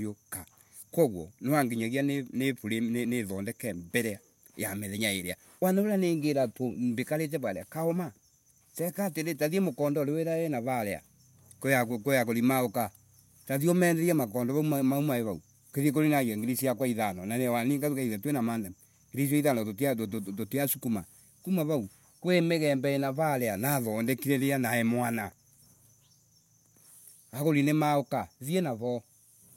Ka. Nwanginyagia ni flamnithondeke mbere ya mithenya iria. Wanauria ningia mbikarite varia, kauma, teka atiriritathi mukoondori urawi navaria kwikwi aguri mauka. Tathii umenderie makondo vau mau mai vau. Ukithii kuroria nagia ngiri ciakwa ithano, na niwa nienge tutigerwe tina madam. Ngiri icio ithano tutiatutiack kuma vau, mia migembe ina raria, nathondekire riria nai mwana. aguri ni mauka thii na vo.